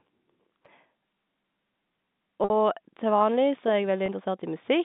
Og til vanlig så er jeg veldig interessert i musikk.